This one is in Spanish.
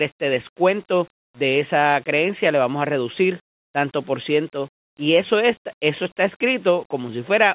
este descuento de esa creencia, le vamos a reducir tanto por ciento. Y eso, eso está escrito como si fuera